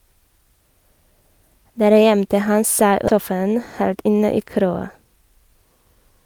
Der gjemte han seg sofaen, helt inne i kråa.